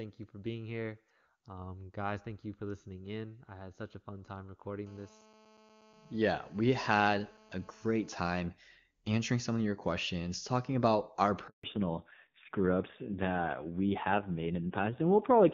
Thank you for being here. Um, guys, thank you for listening in. I had such a fun time recording this. Yeah, we had a great time answering some of your questions, talking about our personal screw ups that we have made in the past. And we'll probably